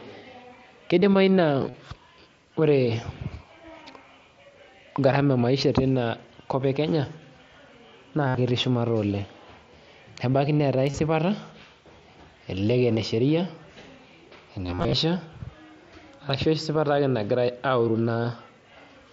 kidimai ore garama emaisha tinakop e kenya netii shumata oleng nebaki elelek enesheria, enemaisha ashubesipata nagirai aoru